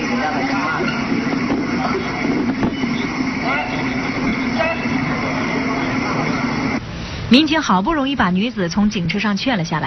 民警好不容易把女子从警车上劝了下来，